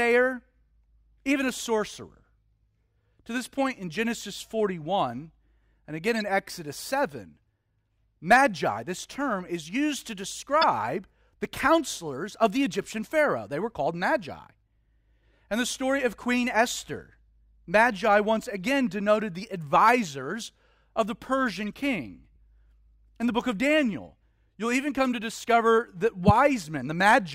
even a sorcerer. To this point in Genesis 41, and again in Exodus 7, magi, this term, is used to describe the counselors of the Egyptian Pharaoh. They were called magi. And the story of Queen Esther Magi once again denoted the advisors of the Persian king. In the book of Daniel, you'll even come to discover that wise men, the Magi,